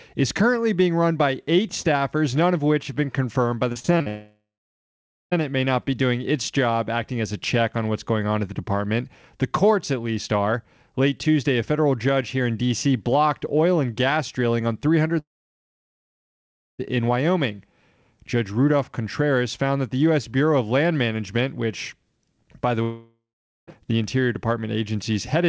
is currently being run by eight staffers, none of which have been confirmed by the Senate. Senate may not be doing its job acting as a check on what's going on at the department. The courts, at least, are. Late Tuesday, a federal judge here in D.C. blocked oil and gas drilling on 300,000 in Wyoming. Judge Rudolph Contreras found that the U.S. Bureau of Land Management, which, by the the Interior Department agencies headed